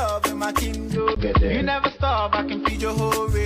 love in my kingdom, You never starve, I can feed your whole race.